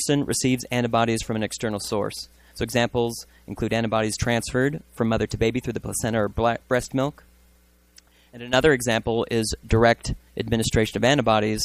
person receives antibodies from an external source. So examples include antibodies transferred from mother to baby through the placenta or breast milk, and another example is direct administration of antibodies,